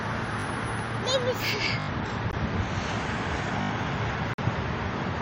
Maybe